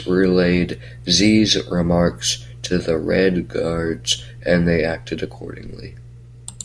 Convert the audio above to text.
relayed Xie's remarks to the Red Guards and they acted accordingly.